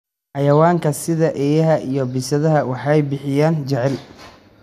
Xayawaanka sida eeyaha iyo bisadaha waxay bixiyaan jacayl.